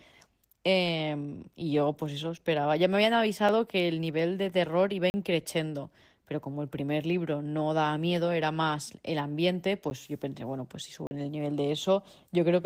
Em, y yo, pues eso esperaba. Ya me habían avisado que el nivel de terror iba increciendo pero como el primer libro no da miedo, era más el ambiente, pues yo pensé, bueno, pues si suben el nivel de eso, yo creo que